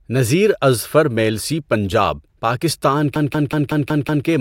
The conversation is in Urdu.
نذیر اذفر میلسی پنجاب، پاکستان کے